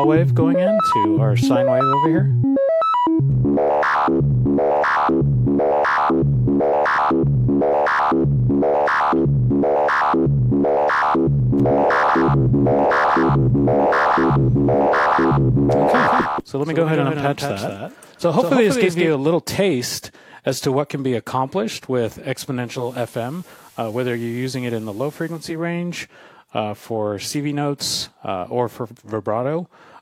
wave going into our sine wave over here. Okay, so let me go ahead and unpatch that. So hopefully this gave you a little taste as to what can be accomplished with exponential FM, uh, whether you're using it in the low frequency range, uh, for CV notes, uh, or for vibrato.